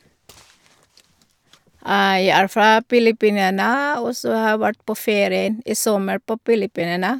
Jeg er fra Filippinene, og så har vært på ferien i sommer på Filippinene.